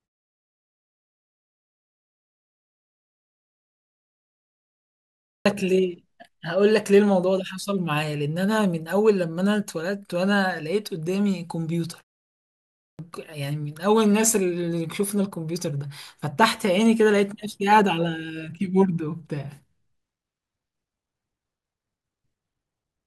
لك ليه هقول لك ليه الموضوع ده حصل معايا لان انا من اول لما انا اتولدت وانا لقيت قدامي كمبيوتر يعني من اول الناس اللي شفنا الكمبيوتر ده فتحت عيني كده لقيت نفسي قاعد على كيبورد وبتاع